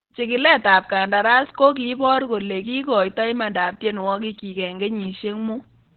Chigiletab kandaras kokibor kole kikoito imandab tienwogikyik en kenyisiek mut.